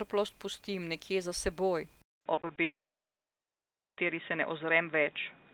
Otrplost pustim nekje za seboj, ob kateri se ne ozrem več.